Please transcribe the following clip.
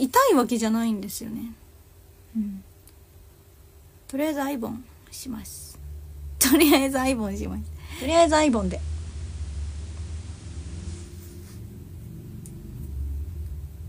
痛いわけじゃないんですよねうんとりあえずアイボンしますとりあえずアイボンしますとりあえずアイボンで